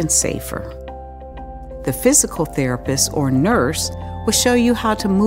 and safer. The physical therapist or nurse will show you how to move